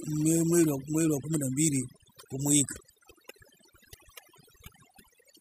mwee mweri wa kumi na mbiri khu mwikha